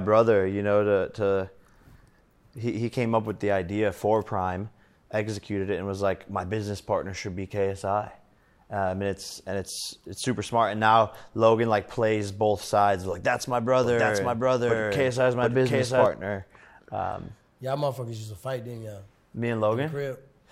brother. You know, to to he he came up with the idea for Prime, executed it, and was like, my business partner should be KSI. Um, and it's and it's it's super smart. And now Logan like plays both sides. Like that's my brother, and, but KSI is my business partner. Um, motherfuckers used to fight, didn't y'all? Me and Logan.